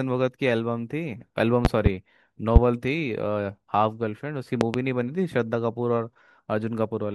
भगत की एल्बम थी album sorry novel थी हाफ गर्लफ्रेंड उसकी मूवी नहीं बनी थी श्रद्धा कपूर और अर्जुन कपूर